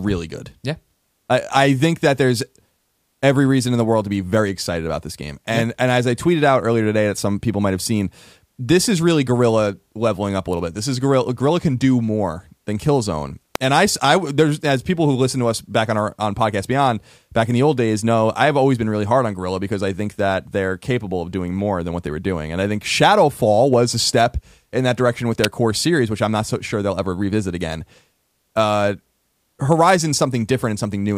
really good. Yeah. I, I think that there's every reason in the world to be very excited about this game. And yeah. and as I tweeted out earlier today that some people might have seen, this is really Guerrilla leveling up a little bit. This is Guerrilla Guerrilla can do more than Killzone and I, I there's as people who listen to us back on our on podcast beyond back in the old days know I've always been really hard on Guerrilla because I think that they're capable of doing more than what they were doing, and I think Shadow Fall was a step in that direction with their core series, which I'm not so sure they'll ever revisit again. Uh, Horizon something different and something new